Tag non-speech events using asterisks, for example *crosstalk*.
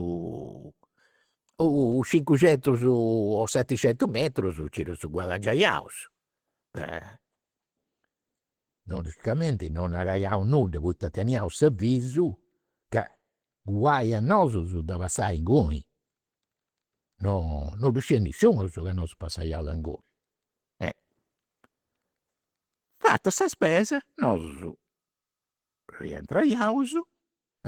u *hesitation* u' cincucentus o seticentus metrus nci ddus guadangiaiaus. Logicamenti non nariaus nudda poita teniaus s'avisu ca guai a nosu de passai inguni, non ddu *unintelligible* nisciunus ca nosu passaiaus inguni. Fata sa spesa nosu rientraiaus,